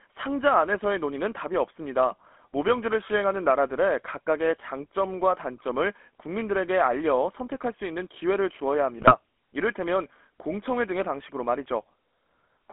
상자 안에서의 논의는 답이 없습니다. 모병제를 시행하는 나라들의 각각의 장점과 단점을 국민들에게 알려 선택할 수 있는 기회를 주어야 합니다. 이를테면 공청회 등의 방식으로 말이죠.